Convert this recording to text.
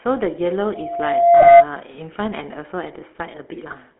so the yellow is like uh in front and also at the side a bit lah